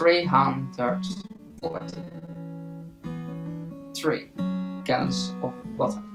340 3 gallons of water